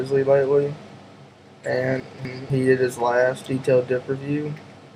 Grizzly lately, and he did his last detailed dip review